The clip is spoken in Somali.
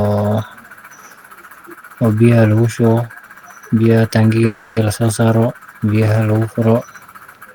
loo helo. Biyaha tank-ga ayaa laga furayaa.